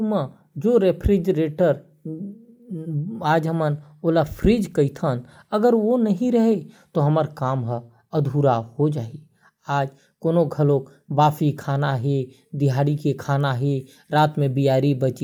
में रेफ्रिजरेटर अगर नहीं होहे। तो हमर काम हर अधूरा रह जाए आज के समय में अगर बासी खाना है तिहाडी के खाना है तो ओला दुसर